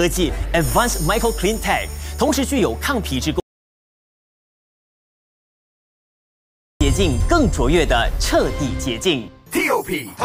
技 Advanced Micro Clean Tag，同时具有抗皮脂功洁净更卓越的彻底洁净。Top